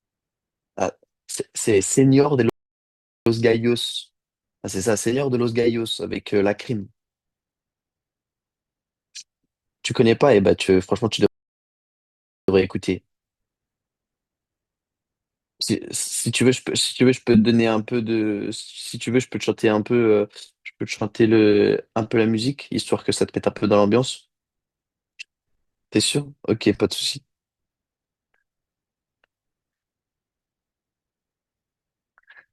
Ah, c'est c'est Señor de los Gallos. Ah, c'est ça, Señor de los Gallos, avec euh, la crime. Tu connais pas, et ben tu, franchement, tu devrais écouter. Si, si tu veux, je peux, si tu veux, je peux te donner un peu de. Si tu veux, je peux te chanter un peu. euh, je peux te chanter le, un peu la musique, histoire que ça te mette un peu dans l'ambiance. T'es sûr? Ok, pas de souci.